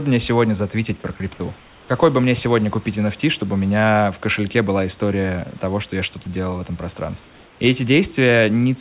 бы мне сегодня затвитить про крипту? Какой бы мне сегодня купить NFT, чтобы у меня в кошельке была история того, что я что-то делал в этом пространстве? И эти действия не